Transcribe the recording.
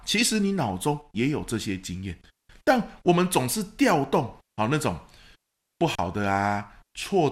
其实你脑中也有这些经验。但我们总是调动好那种不好的啦、挫